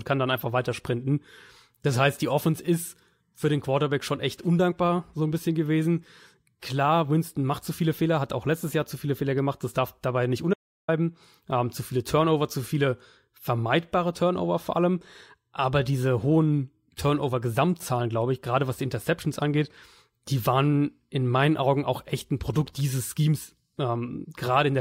kann dann einfach weitersprinten. sprinten das heißt, die Offense ist für den Quarterback schon echt undankbar, so ein bisschen gewesen. Klar, Winston macht zu viele Fehler, hat auch letztes Jahr zu viele Fehler gemacht, das darf dabei nicht unerwähnt bleiben. Ähm, zu viele Turnover, zu viele vermeidbare Turnover vor allem. Aber diese hohen Turnover-Gesamtzahlen, glaube ich, gerade was die Interceptions angeht, die waren in meinen Augen auch echt ein Produkt dieses Schemes, ähm, gerade in der